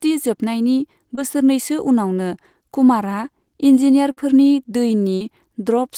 जोबनायनि बोसोरनैसो उनावनो कुमारआ इन्जिनियारफोरनि दैनि ड्रप्स